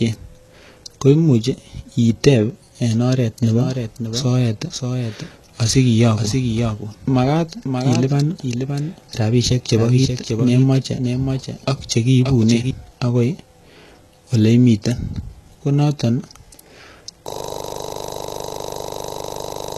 koimuch iteb en oret nebo soet asikiyogun. Magat ilipan rabisiek chebo kiit ne imoche ak che kiibunen agoi ole imiten ko noton ko